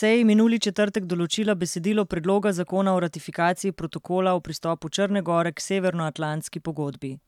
seji minuli četrtek določila besedilo predloga zakona o ratifikaciji protokola o pristopu Črne gore k Severnoatlantski pogodbi.